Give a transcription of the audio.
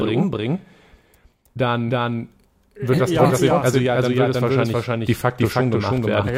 alle umbringen, dann wird das ja. trotzdem, also ja, dann würde es wahrscheinlich de facto schon gemacht